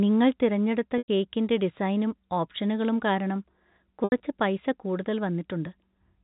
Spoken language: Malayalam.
നിങ്ങൾ തിരഞ്ഞെടുത്ത കേക്കിന്റെ ഡിസൈനും ഓപ്‌ഷനുകളും കാരണം കുറച്ച് പൈസ കൂടുതല്‍ വന്നിട്ടുണ്ട്.